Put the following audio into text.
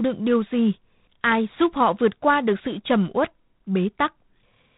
đựng điều gì? Ai giúp họ vượt qua được sự trầm uất, bế tắc?